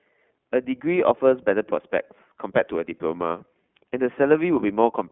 a degree offers better prospects compared to a diploma and the salary will be more